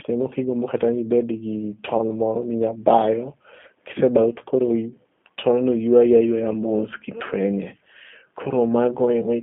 seche moko igombo kata nibed gi tol moro minya bayo ,kisebayo to koro tolno ywayi aywaya mos kitwenye. Koro mago e weche